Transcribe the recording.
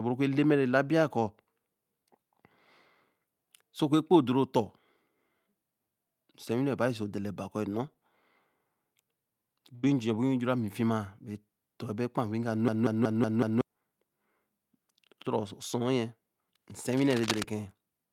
bo ro oku eleme re la biya ku, so ku ekpo do re ō dor nsi éwinne re bare sé o da ue ku ē nor oguru ju o ba ra mi fima baā ē ton be kpa weii ga nn̄o so tha osuo yen nsiē wii nēe rēe dor re kēe,